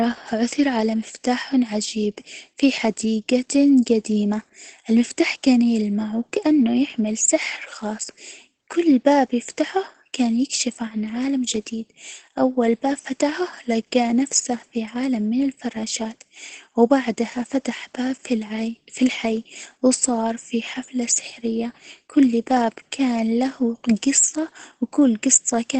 عثر على مفتاح عجيب في حديجة جديمة، المفتاح كان يلمع وكأنه يحمل سحر خاص، كل باب يفتحه كان يكشف عن عالم جديد، أول باب فتحه لجى نفسه في عالم من الفراشات ، وبعدها فتح باب في العي- الحي، وصار في حفلة سحرية، كل باب كان له جصة، وكل جصة